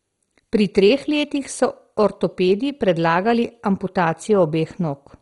Pri treh letih so ortopedi predlagali amputacijo obeh nog.